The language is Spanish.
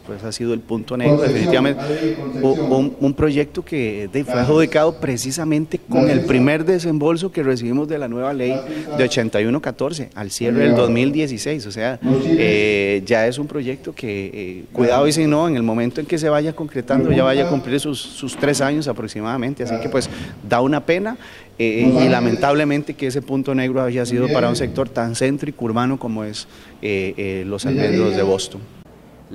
pues ha sido el punto negro, definitivamente. Un, proyecto que fue adjudicado precisamente con el primer desembolso que recibimos de la nueva ley de 8114 al cierre del 2016. O sea, eh, ya es un proyecto que, eh, cuidado y si no, en el momento en que se vaya concretando, ya vaya a cumplir sus, tres años aproximadamente. Así que pues da una pena eh, y lamentablemente que ese punto negro haya sido para un sector tan céntrico urbano como es eh, eh, los almendros de Boston.